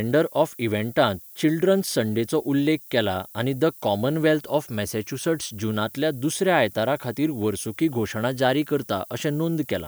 Of इव्हँटांत children's संडेचो उल्लेख केला आनी द कॉमनवेल्थ ऑफ मॅसेच्युसेट्स जूनांतल्या दुसऱ्या आयतारा खातीर वर्सुकी घोशणा जारी करता अशें नोंद केलां.